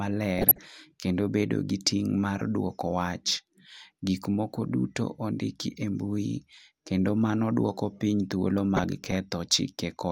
maler kendo bedo gi tim mar duoko wach. Gik moko duto ondiki e mbui kendo mano duoko piny thuolo mag ketho chike kod